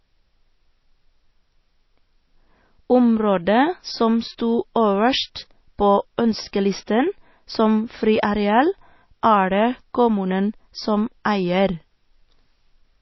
Området som sto øverst på ønskelisten som friareal, er det kommunen som eier.